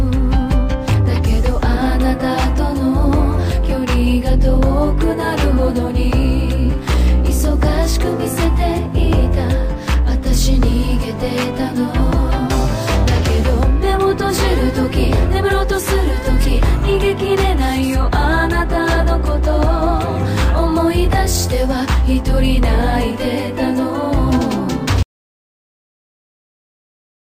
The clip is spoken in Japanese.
だけどあなたとの距離が遠くなるほどに忙しく見せていた私逃げてたのだけど目を閉じるとき眠ろうとするとき逃げきれないよあなたのこと思い出しては一人泣いてたの